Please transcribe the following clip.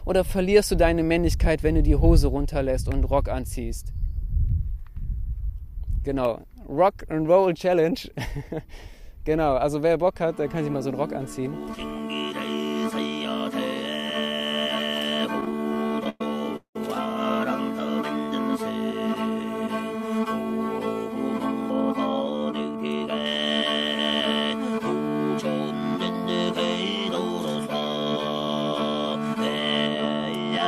oder verlierst du deine Männlichkeit, wenn du die Hose runterlässt und einen Rock anziehst? Genau, Rock and Roll Challenge. genau, also wer Bock hat, der kann sich mal so einen Rock anziehen.